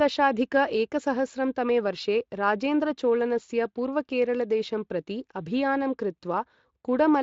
सप्तदशाधिक एकसहस्रं तमे वर्षे राजेन्द्रचोलनस्य पूर्वकेरलदेशं प्रति अभियानं कृत्वा